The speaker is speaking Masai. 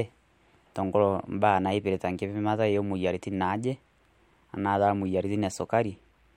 te nkolong' o mbaa naipirata enkipimata o moyiaritin naaje, anaa taa imoyiaritin e sukari,